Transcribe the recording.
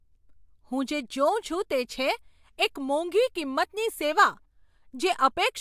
હું જે જોઉં છું તે છે, એક મોંઘી કિંમતની સેવા, જે અપેક્ષિત